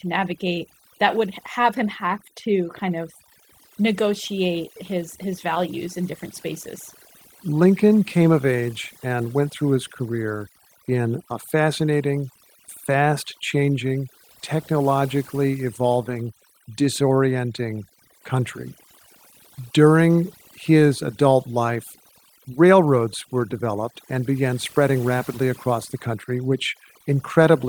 to navigate that would have him have to kind of negotiate his, his values in different spaces? Lincoln came of age and went through his career in a fascinating, fast changing, technologically evolving, disorienting country. During his adult life, railroads were developed and began spreading rapidly across the country, which incredibly